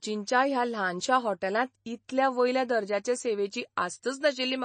कोचीनच्या ह्या ल्हानशा होटॅलांत इतल्या वयल्या दर्ज्याचे सेवेची आस्तच नाशिल्ली